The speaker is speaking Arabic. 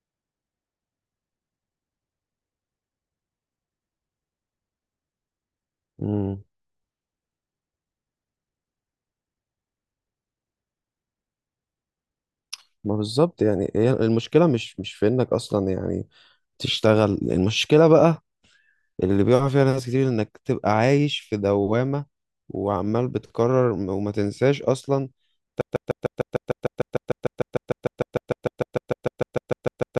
مم. ما بالظبط يعني هي المشكلة مش مش في انك اصلا يعني تشتغل المشكلة بقى اللي بيقع فيها ناس كتير انك تبقى عايش في دوامة وعمال بتكرر م- وما تنساش اصلا